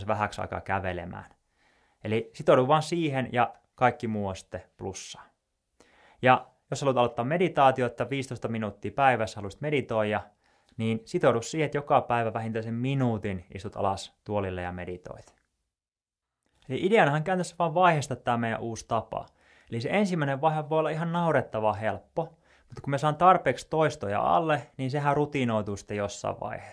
edes vähäksi aikaa kävelemään. Eli sitoudu vaan siihen ja kaikki muu on sitten plussaa. Ja jos haluat aloittaa meditaatiota 15 minuuttia päivässä, haluaisit meditoida, niin sitoudu siihen, että joka päivä vähintään sen minuutin istut alas tuolille ja meditoit. Eli ideanahan käytännössä vaan vaiheesta tämä meidän uusi tapa. Eli se ensimmäinen vaihe voi olla ihan naurettava helppo, mutta kun me saan tarpeeksi toistoja alle, niin sehän rutiinoituu sitten jossain vaiheessa.